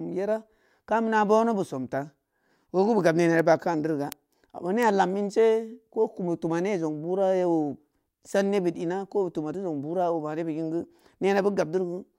lam yedra kam nāa bunu bu som tāa oguu bu gab yeb da bu da baa kan duriya. Amma neaā lam nse ko kuma tom ne zong bura ya ō san nebud nna ko bu toma zong boru ya o ma nebud ngua nena bu gabdoo